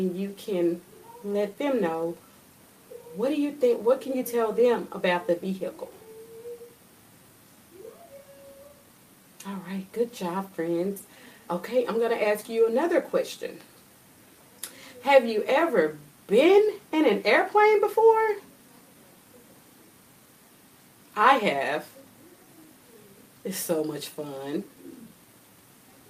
and you can let them know what do you think, what can you tell them about the vehicle? right, good job, friends. Okay, I'm going to ask you another question. Have you ever been in an airplane before? I have. It's so much fun.